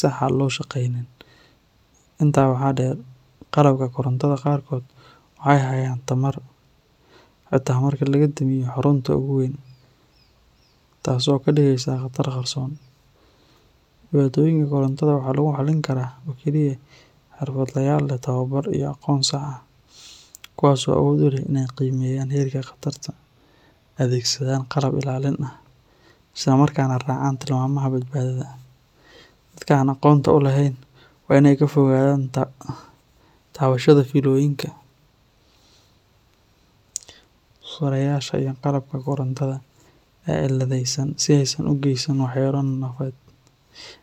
sax ah loo shaqeynin. Intaa waxaa dheer, qalabka korontada qaarkood waxay hayaan tamar xataa marka laga damiyo xarunta ugu weyn, taas oo ka dhigaysa khatar qarsoon. Dhibaatooyinka korontada waxaa lagu xallin karaa oo keliya xirfadlayaal leh tababar iyo aqoon sax ah, kuwaas oo awood u leh in ay qiimeeyaan heerka khatarta, adeegsadaan qalab ilaalin ah, isla markaana raacaan tilmaamaha badbaadada. Dadka aan aqoonta u lahayn waa in ay ka fogaadaan taabashada fiilooyinka, furayaasha iyo qalabka korontada ee ciladaysan si aysan u geysan waxyeello nafeed,